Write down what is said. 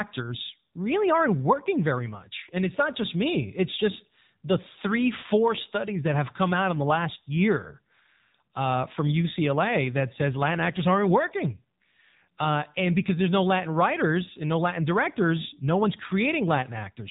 actors really aren't working very much, and it's not just me. It's just the three four studies that have come out in the last year uh, from UCLA that says Latin actors aren't working. Uh, and because there's no Latin writers and no Latin directors, no one's creating Latin actors,